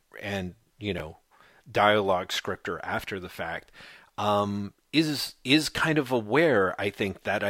and you know dialogue scripter after the fact um, is is kind of aware, I think, that